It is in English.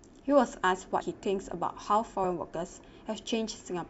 he was asked what he thinks about how foreign workers have changed Singapore's